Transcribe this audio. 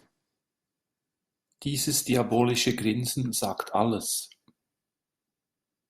Dieses diabolische Grinsen sagt alles.